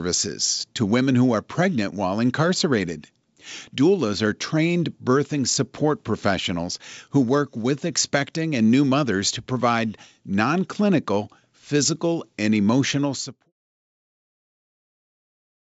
services to women who are pregnant while incarcerated. Doulas are trained birthing support professionals who work with expecting and new mothers to provide non clinical, physical, and emotional support through pregnancy, delivery,